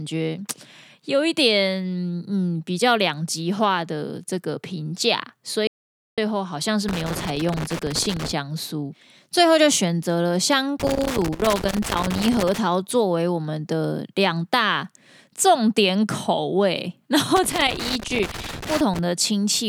觉。有一点，嗯，比较两极化的这个评价，所以最后好像是没有采用这个杏香酥，最后就选择了香菇卤肉跟枣泥核桃作为我们的两大。重点口味，然后再依据不同的亲戚，